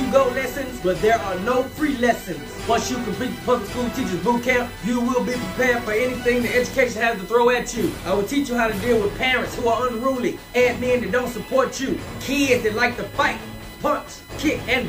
lessons, but there are no free lessons. Once you complete the public school teacher's boot camp, you will be prepared for anything the education has to throw at you. I will teach you how to deal with parents who are unruly, admin that don't support you, kids that like to fight, punch, kick, and